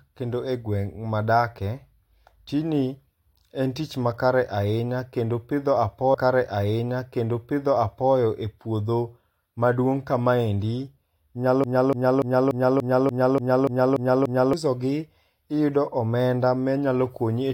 kendo e gweng' madake tijni en tich makare ahinya kendo pidho apoyo e puodho maduong' kamandi nyalo iuso gi iyudo omenda manyalo konyi e